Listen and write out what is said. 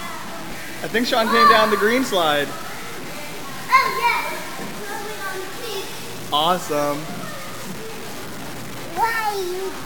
I think Sean came down the green slide. Oh, yeah. Awesome.